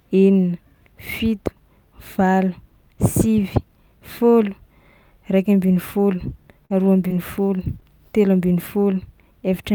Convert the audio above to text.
enina, fito, valo, sivy, fôlo, raiky ambinifôlo, aroa ambinifôlo, telo ambinifôlo, efa